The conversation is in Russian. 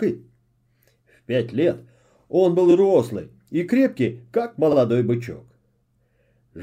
В пять лет он был рослый и крепкий, как молодой бычок.